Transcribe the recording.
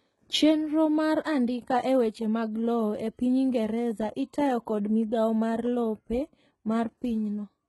chienro mar andika e weche mag lowo e piny ingereza itayo kod migawo mar lope mar pinyno